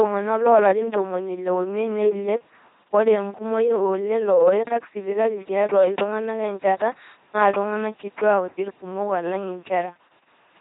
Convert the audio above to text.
tooltung'anak loolarin ntomoni ile oimiet neilep ore enkumoi oolelo ooirag sipitali tiatwa iltung'anak enjata naa iltung'anak kitwaak irkumok alang inkera